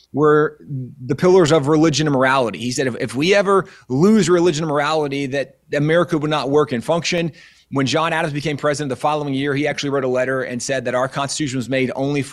were the pillars of religion and morality. He said, if, if we ever lose religion and morality, that America would not work and function. When John Adams became president the following year, he actually wrote a letter and said that our Constitution was made only for